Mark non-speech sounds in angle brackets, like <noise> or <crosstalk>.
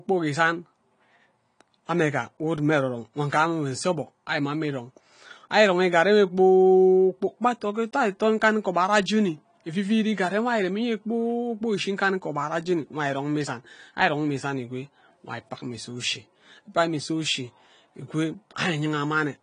kpok isan ame gha udimi erong ngam nue se obok ari bong ngarri enwe kpor kpok gba <unintelligible> nkanika ugbara jeni iviviri garri nwo ari iremi inye kpor kpok ishi nkanika ogbari iyeni nkwe ari irong mme isa ikwe ari pack mme ise ushi pack mme ise ushi ari nyinga mani